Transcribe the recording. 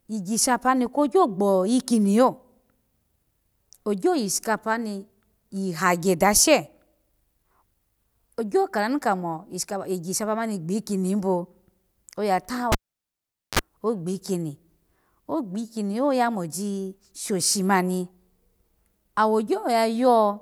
igishapa kwo gyo ikiniyo ogyo yi gishapa ni hagye dose ogyo ka danu kamo ishakapa igishapa mani kpikimi ibo oya tawashu ogbikini ogbikini yo oya moji shoshi mamii awo gyo yayo